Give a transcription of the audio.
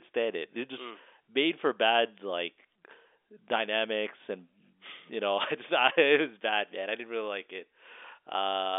stand it. It just mm. made for bad like dynamics and you know. I just I, it was bad, man. I didn't really like it. Uh,